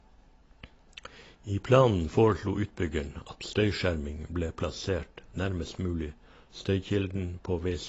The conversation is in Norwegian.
I planen foreslo utbyggeren at støyskjerming ble plassert nærmest mulig støykilden, på